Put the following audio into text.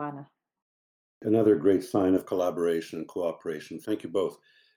Ilana. Another great sign of collaboration and cooperation. Thank you both.